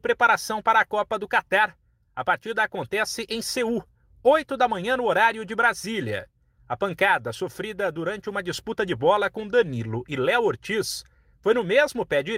preparação para a Copa do Catar. A partida acontece em Seul, 8 da manhã no horário de Brasília. A pancada sofrida durante uma disputa de bola com Danilo e Léo Ortiz foi no mesmo pé